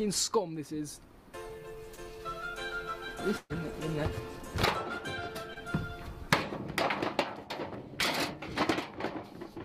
scum this is. This is in there.